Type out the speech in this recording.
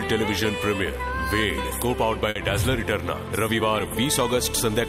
television premiere वेड कोप out by डॅझलर रिटर्ना रविवार वीस ऑगस्ट संध्याकाळी